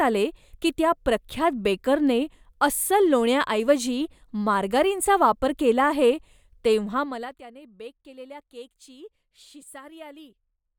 आले की त्या प्रख्यात बेकरने अस्सल लोण्याऐवजी मार्गारीनचा वापर केला आहे, तेव्हा मला त्याने बेक केलेल्या केकची शिसारी आली.